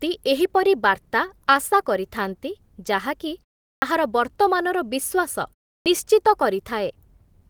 ଏହିପରି ବାର୍ତ୍ତା ଆଶା କରିଥାନ୍ତି ଯାହାକି, ତାହାର ବର୍ତ୍ତମାନର ବିଶ୍ଵାସ ନିଶ୍ଚିତ କରିଥାଏ ।